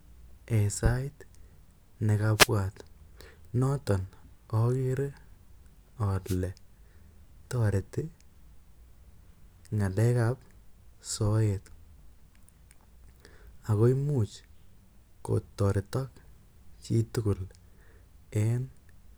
en sait nekabwat notok kokere ole toreti ngalekap soet akoimuch kotoretok chitugul en